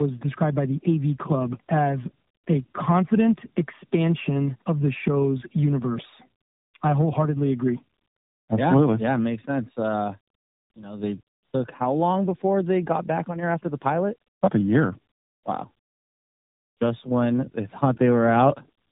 was described by the AV Club as a confident expansion of the show's universe. I wholeheartedly agree. Absolutely. Yeah, yeah it makes sense. Uh, you know, they took how long before they got back on air after the pilot? About a year. Wow. Just when they thought they were out,